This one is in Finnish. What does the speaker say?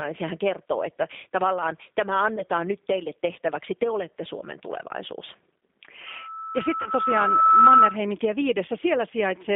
niin sehän kertoo, että tavallaan tämä annetaan nyt teille tehtäväksi, te olette Suomen tulevaisuus. Ja sitten tosiaan Mannerheimin tie viidessä, siellä sijaitsee